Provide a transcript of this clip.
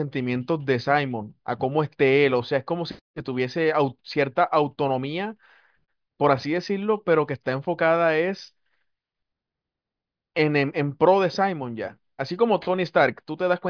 sentimientos de Simon, a cómo esté él. O sea, es como si tuviese au- cierta autonomía, por así decirlo, pero que está enfocada es. en, en, en pro de Simon ya. Así como Tony Stark, tú te das